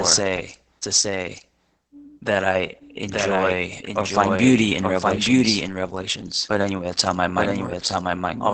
to say that I enjoy or find beauty in revelations. But anyway, that's how my mind